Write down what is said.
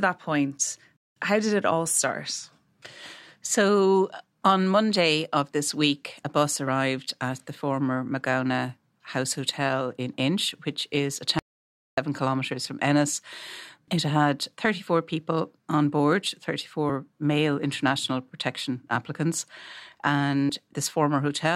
that point? How did it all start? So, on Monday of this week, a bus arrived at the former Magowna House Hotel in Inch, which is a seven kilometres from Ennis. It had 34 people on board, 34 male international protection applicants. And this former hotel,